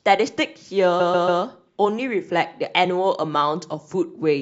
statistics here only reflect the annual amount of food